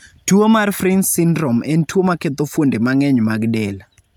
Tuwo mar Fryns syndrome en tuwo maketho fuonde mang'eny mag del.